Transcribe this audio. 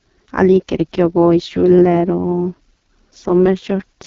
Jeg liker ikke å gå i kjoler og sommerskjørt.